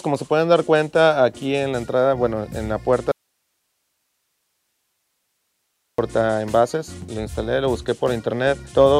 como se pueden dar cuenta, aquí en la entrada, bueno, en la puerta porta envases, lo instalé, lo busqué por internet, todo,